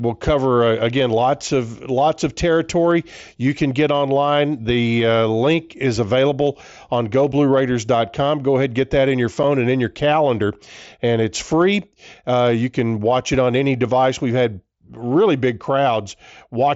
will cover uh, again lots of lots of territory. You can get online. The link is available on GoBlueRaiders.com Go ahead, get that in your phone and in your calendar, and it's free. Uh, you can watch it on any device. We've had really big crowds watching